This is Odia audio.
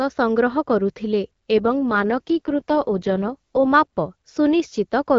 ସଂଗ୍ରହ କରୁଥିଲେ ଏବଂ ମାନକୀକୃତ ଓଜନ ଓ ମାପ ସୁନିଶ୍ଚିତ